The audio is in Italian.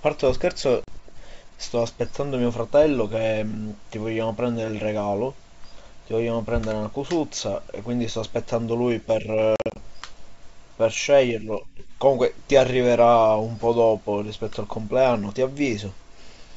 parte lo scherzo, sto aspettando mio fratello che mh, ti vogliamo prendere il regalo. Ti vogliamo prendere una cosuzza e quindi sto aspettando lui per, eh, per sceglierlo. Comunque ti arriverà un po' dopo rispetto al compleanno, ti avviso.